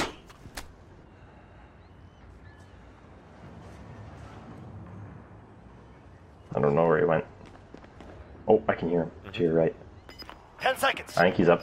I don't know where he went. Oh, I can hear him. To your right. Ten seconds. I think he's up.